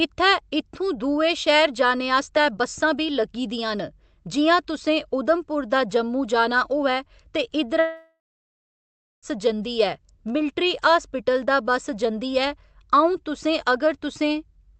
इत्थै इत्थूं दूए शैह्‌र जाने आस्तै बस्सां बी लग्गी दियां न जि'यां तुसें उधमपुर दा जम्मू जाना होऐ ते इद्धरा बस जंदी ऐ मिलट्री हास्पिटल दा बस जंदी ऐ अ'ऊं तुसें अगर तुसें